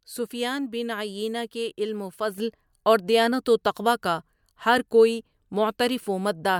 سفیان bin Uyaynah کے علم وفضل اور دیانت وتقویٰ کا ہرکوئی معترف ومداح